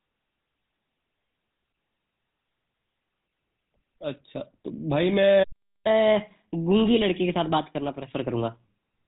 अच्छा तो भाई मैं गूंगी लड़की के साथ बात करना प्रेफर करूंगा